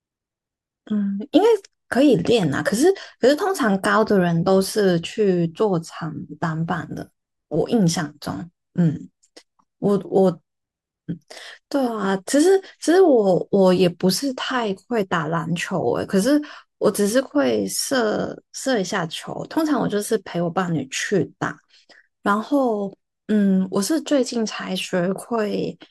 嗯，应该可以练啊。可是，可是通常高的人都是去做长短板的，我印象中。嗯，我我对啊，其实其实我我也不是太会打篮球诶，可是我只是会射射一下球。通常我就是陪我伴侣去打，然后嗯，我是最近才学会